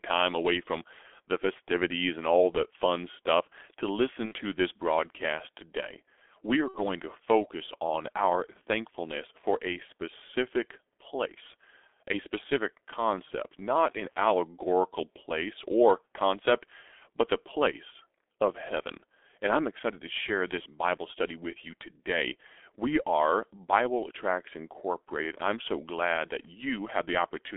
time away from the festivities and all the fun stuff to listen to this broadcast today. We are going to focus on our thankfulness for a specific place, a specific concept, not an allegorical place or concept, but the place of heaven and I'm excited to share this Bible study with you today. We are Bible Tracts Incorporated. I'm so glad that you have the opportunity